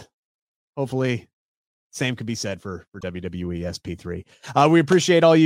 Hopefully, same could be said for for WWE SP3. Uh, we appreciate all you